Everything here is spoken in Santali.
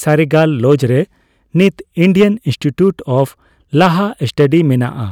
ᱵᱷᱟᱭᱥᱟᱨᱮᱜᱟᱞ ᱞᱚᱡ ᱨᱮ ᱱᱤᱛ ᱤᱱᱰᱤᱭᱟᱱ ᱤᱱᱥᱴᱤᱴᱤᱭᱩᱴ ᱚᱯᱷ ᱞᱟᱦᱟ ᱥᱴᱟᱰᱤ ᱢᱮᱱᱟᱜᱼᱟ